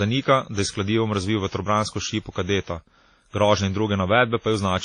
zanika, da je s kladivom razbil vetrobransko šipo kadetta, grožnje in druge navedbe pa je označil